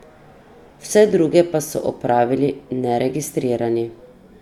Vse druge pa so opravili neregistrirani.